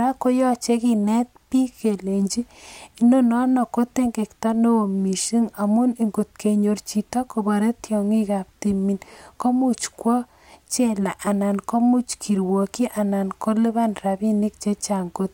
koyoche kineet biik kelenchi inonano ko tengekto neo missing amun ingot kenyor chito kobare tiong'ikab timiin komuch kwo chela anan komuch kirwokyi anan kolipan rabinik chechang kot